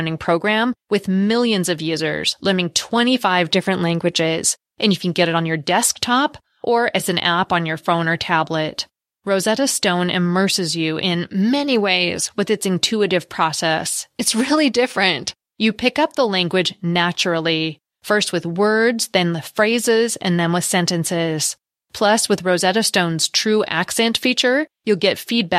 learning program with millions of users learning 25 different languages, and you can get it on your desktop or as an app on your phone or tablet. Rosetta Stone immerses you in many ways with its intuitive process. It's really different. You pick up the language naturally first with words, then with phrases, and then with sentences. Plus, with Rosetta Stone's true accent feature, you'll get feedback